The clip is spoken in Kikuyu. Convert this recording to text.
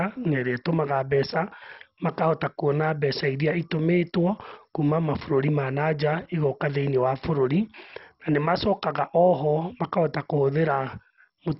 nerĩa ĩtũmaga mbeca, makahota kũona mbeca irĩa cĩtũmĩtwo kũma mabũrũri ma nanja igoka thĩiniĩ wa bũrũri. Na nĩmacokaga oho makahota kũhũthĩra